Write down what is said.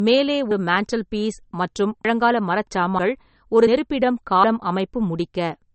மேலே ஒரு mantel piece மற்றும் பழங்கால மரச்சாமான்கள் ஒரு நெருப்பிடம் காலம் அமைப்பு முடிக்க.